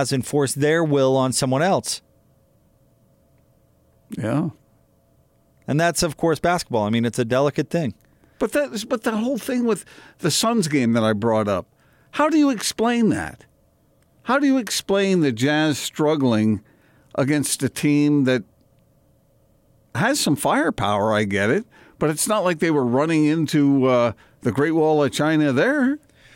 enforce their will on someone else? Yeah, and that's of course basketball. I mean, it's a delicate thing. But that but the whole thing with the Suns game that I brought up. How do you explain that? How do you explain the Jazz struggling against a team that has some firepower? I get it, but it's not like they were running into uh, the Great Wall of China there.